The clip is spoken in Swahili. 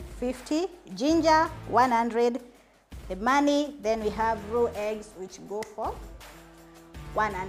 50, ginger, 100, the money. Then we have raw eggs, which go for 100.